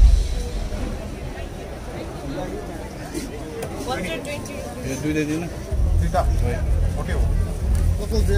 দুইটা দিন দুইটা ওকে কত দিয়ে